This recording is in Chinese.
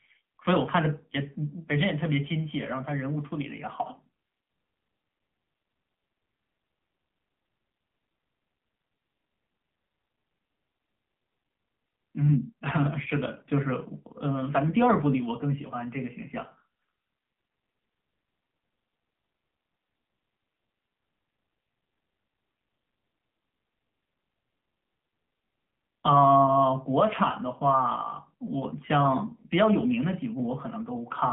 所以我看着也本身也特别亲切，然后他人物处理的也好。嗯，是的，就是嗯，反正第二部里我更喜欢这个形象。啊、国产的话，我像比较有名的几部，我可能都看